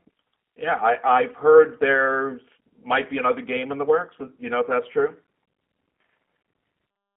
Yeah, I I've heard there's might be another game in the works. Do You know if that's true?